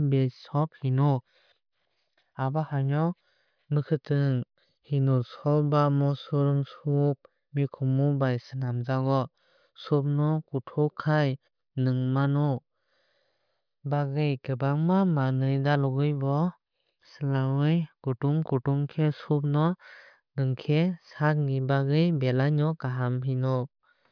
vege soup hino. Abo haino mikhumu ni soup ba mushroom soup khe mikhumu bai swlamjago. Soup no kothok khai nwngnao bagwui kwbangma manwui dakugwui soup swlamui mano. Kutung kutung soup no nwngkhe saak ni bagwui belai kaham.